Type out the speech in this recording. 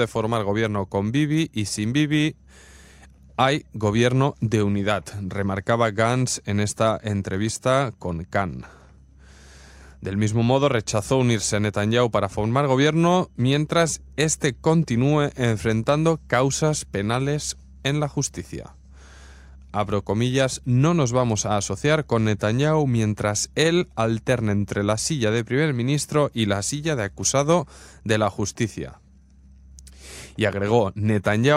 formar gobierno con Bibi y sin Bibi hay gobierno de unidad, remarcaba Gantz en esta entrevista con Khan. Del mismo modo, rechazó unirse a Netanyahu para formar gobierno mientras éste continúe enfrentando causas penales en la justicia. Abro comillas, no nos vamos a asociar con Netanyahu mientras él alterne entre la silla de primer ministro y la silla de acusado de la justicia y agregó, Netanyahu